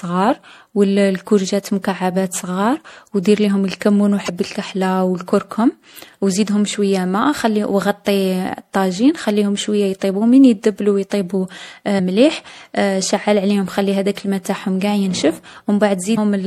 صغار. و الـ الكورجات مكعّبات صغار. و دير ليهم الكمّون و الحبة الكحلة و الكركم. و زيدهم شوية ما، خلي و غطي الطاجين. خلّيهم شوية يطيبو، من يدبلو و يطيبو مليح، شعّل عليهم عليهم خّي هاذاك الما تاعهم قاع ينشف. و مبعد زيدلهم الـ